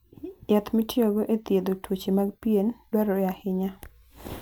Yath mitiyogo e thiedho tuoche mag pien, dwarore ahinya.